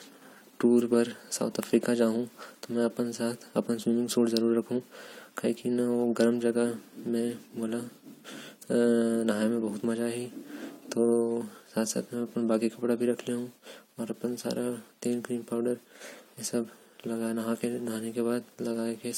घूमे बार दक्षिण अफ्रीका जाहु तो में अपन संग नहाये। के कपड़ा सूट रखु काहे बर वहा के गर्मी में नहाये के मज़ा में जरूर लेहु। ओकर संग कुछ खाये बर अउ कुछ जरूरी